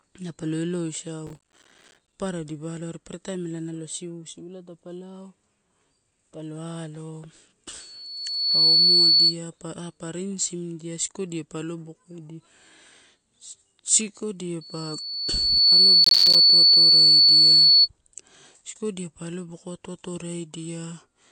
elai pa lo eloisau, papara dipa alo, are papara taim na lo sivusivu elai taupe lao elai pa alo. Pa omodia, a pa rinsimdia sikodia pa alobokoidia, sikodia po aloboko atoatorodia-atoatorodi